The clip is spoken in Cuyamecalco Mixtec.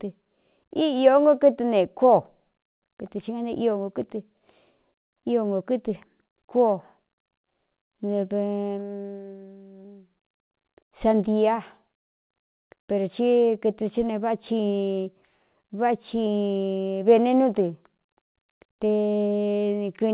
í īó nko kɨtɨ nekóokóó kɨtɨ hi ga ne ío nō kɨtɨ ío ngō kɨtɨ kóó sandia per í kɨtɨ thɨ ne váꞌchi váꞌchi venenú dɨ te kɨni